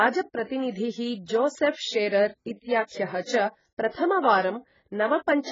राजप्रतिनिधिः Joseph Sherer इत्याख्यः च प्रथमवारं